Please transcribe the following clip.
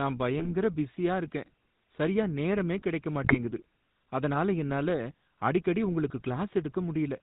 நான் பயங்கர பிஸியா இருக்கேன், சரியா நேரமே கிடைக்க மாட்டேங்குது, அதனால என்னால அடிக்கடி உங்களுக்கு கிளாஸ் எடுக்க முடியல.